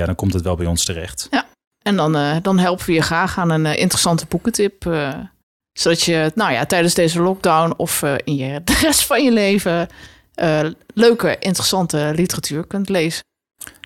Dan komt het wel bij ons terecht. Ja, en dan, dan helpen we je graag aan een interessante boekentip. zodat je nou ja, tijdens deze lockdown of in je, de rest van je leven leuke, interessante literatuur kunt lezen.